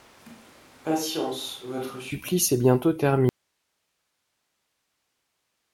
Patience, votre supplice est bientôt terminé